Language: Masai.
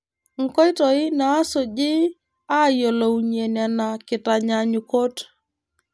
Nkoitoi naasuji aayiolounyie Nena kitaanyanyukot.